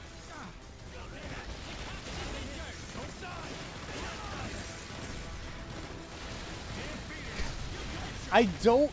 I don't